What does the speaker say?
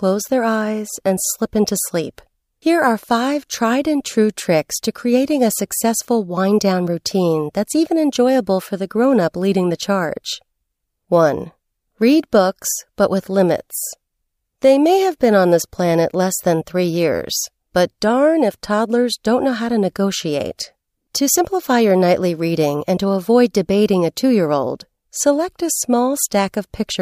close their eyes, and slip into sleep. Here are five tried and true tricks to creating a successful wind down routine that's even enjoyable for the grown up leading the charge. 1. Read books, but with limits. They may have been on this planet less than three years, but darn if toddlers don't know how to negotiate. To simplify your nightly reading and to avoid debating a two year old, select a small stack of picture